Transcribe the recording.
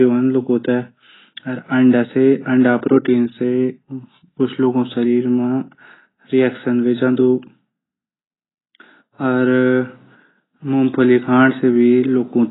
हूदी लूखू थै। अःडा प्रोटीन से कुछ लोगों शरीर मा रियेकसन वे जांदू। अर मुमफली खाणू से भी लूखू